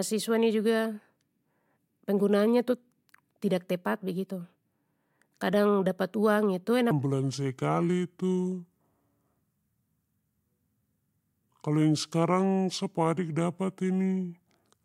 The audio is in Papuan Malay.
mahasiswa ni juga, penggunaannya tu tidak tepat begitu, kadang dapat uang itu enam bulan sekali tu. Kalo yang sekarang sa pu adik dapat ni